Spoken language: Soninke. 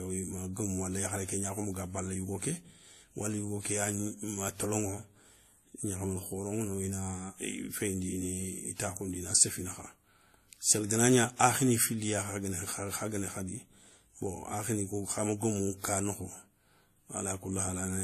ima geumou wala yakharé ké gna kho ga bala yougoké. Wala yougo ké yama toloŋo, gnakhamala khoro ŋa no ina féyindi ini takhoundi, ina séfi nakha. Séli ganagna akhi ni fili ya kha guéni kha guéni khadi bon akhinikou khama geumou ka nokho, alakoulahal agna